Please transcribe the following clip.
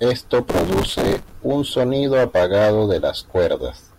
Esto produce un sonido apagado de las cuerdas.